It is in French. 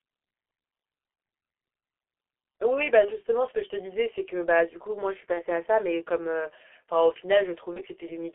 Oui, oui, bah justement, ce que je te disais, c'est que bah du coup, moi, je suis passée à ça, mais comme, euh, enfin, au final, je trouvais que c'était limite